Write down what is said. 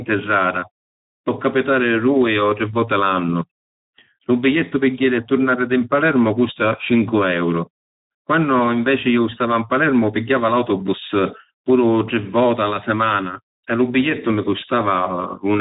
rara, po’ capitari dui o tri voti l’annu. Lu bigliettu pi jiri e turnari di ‘n Palermu, custa cincu euru. Quannu inveci iu stava ‘n Palermu, pigghiava l’autobus puru tri voti a la simana e lu bigliettu mi custava un